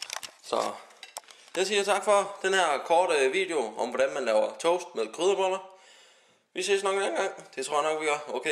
Så jeg siger tak for den her korte øh, video om hvordan man laver toast med krydderboller. Vi ses nok en anden gang. Det tror jeg nok vi gør. Okay,